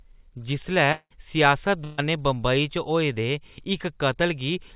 जेल्लै सियासतदानै ने बंबई च होए दे इक कत्ल गी